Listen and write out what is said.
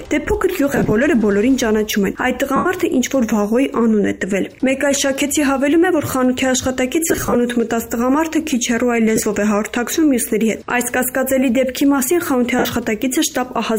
Դե փոքր գյուղ է, բոլորը բոլորին ճանաչում են։ Այդ տղամարդը ինչ որ Վաղոյի անուն է տվել։ Մեկ այլ շաքեցի հավելում է, որ խանութի աշխատակիցը խանութ մտած տղամարդը քիչ հեռու այլ լեզվով է հարթակցում մյուսների հետ։ Այս կասկածելի դեպքի մասին խանութի աշխատակիցը շտաբ